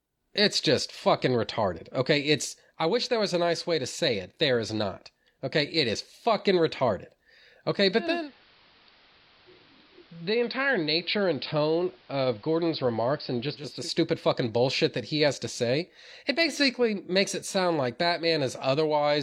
It's just fucking retarded. Okay, it's. I wish there was a nice way to say it. There is not. Okay, it is fucking retarded. Okay, but then the entire nature and tone of Gordon's remarks and just the stupid fucking bullshit that he has to say, it basically makes it sound like Batman is otherwise